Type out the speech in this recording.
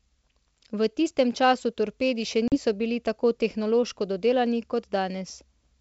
V tistem času torpedi še niso bili tako tehnološko dodelani kot so danes.